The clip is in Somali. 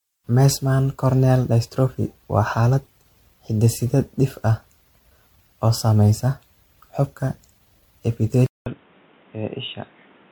Meesmann corneal dystrophy waa xaalad hidde-side dhif ah oo saamaysa xuubka epithelial ee isha.